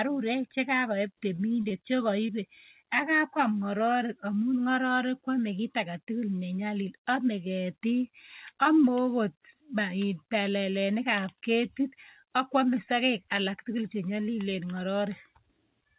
marurek chekakoyeb reminder, chekoibe. Ak kakwam ngororek amun ngororek koame kitagetugul nenyalil. Ome ketik, one okot balalenikab keetit ak kwome sogek alak tugul che nyolileen ngororek.